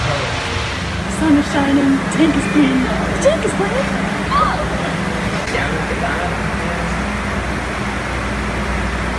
sun is shining, the tank is clean, the tank is clean.